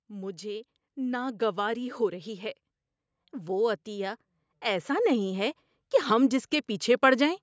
مجھے ناگواری ہو رہی ہے! وہ عطیہ ایسا نہیں ہے کہ ہم جس کے پیچھے پڑ جائیں۔